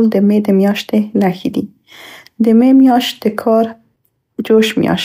د مې د میاشتې نښې دي. د مې میاشت د کار جوش میاشت